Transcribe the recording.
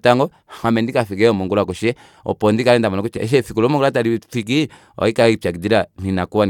komatango ame ndikafike yoo mongula kushe opo ndika mone kutya eshi efiku lomongula talifiki ohandi kelipyakidila noinakuwanifwa